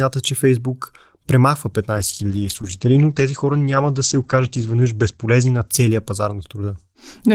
че Фейсбук премахва 15 000 служители, но тези хора няма да се окажат изведнъж безполезни на целия пазар на труда. Да,